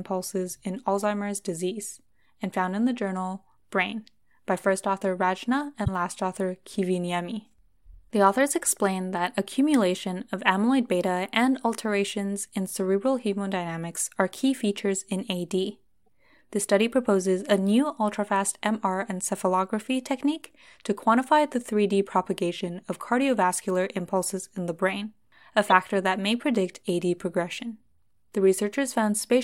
Impulses in Alzheimer's Disease and found in the journal Brain by first author Rajna and last author Kiviniemi. The authors explain that accumulation of amyloid beta and alterations in cerebral hemodynamics are key features in AD. The study proposes a new ultrafast MR encephalography technique to quantify the 3D propagation of cardiovascular impulses in the brain, a factor that may predict AD progression the researchers found